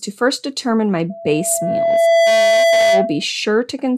to first determine my base meals, the meals that I will be sure to